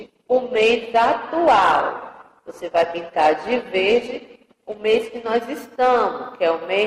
o mês atual. Você vai pintar de verde o mês que nós estamos, que é o mês